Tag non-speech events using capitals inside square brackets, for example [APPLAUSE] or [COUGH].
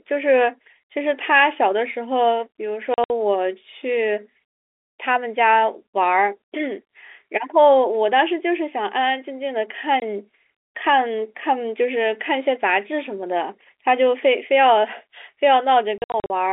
就是就是她小的时候，比如说我去他们家玩儿，[CLEARS THROAT] 然后我当时就是想安安静静的看看看，就是看一些杂志什么的，她就非非要 [LAUGHS] 非要闹着跟我玩儿。